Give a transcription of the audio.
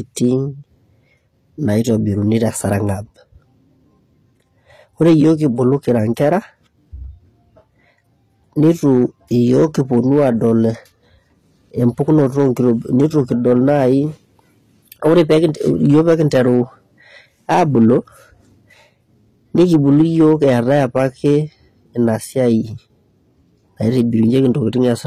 intokiting' naitobiruni tee sarng'ab oree iyok kibulu kira inkera neitu iyook kiponu aadol empukunoto nitu kudol naayi kake oree iyook peekinteru aabulu nikibulu iyok eetae apa ake ina siai naitobirunyeki intokiting' oo